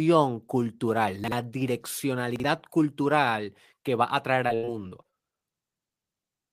cultural, la direccionalidad cultural que va a traer al mundo.